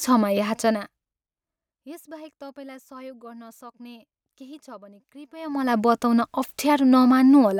क्षमा याचना! यसबाहेक तपाईँलाई सहयोग गर्नसक्ने केही छ भने कृपया मलाई बताउन अफ्ठ्यारो नमान्नुहोला।